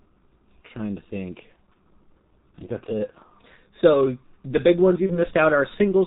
trying to think. I think that's it. So the big ones you've missed out are singles